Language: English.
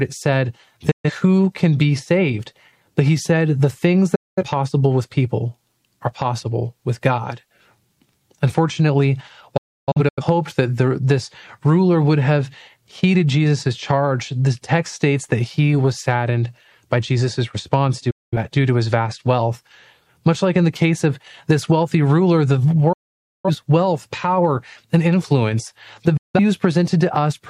it said, Then who can be saved? But he said, The things that impossible with people are possible with God. Unfortunately, while one would have hoped that the, this ruler would have heeded Jesus' charge, the text states that he was saddened by Jesus' response to due to his vast wealth. Much like in the case of this wealthy ruler, the world wealth, power, and influence. The values presented to us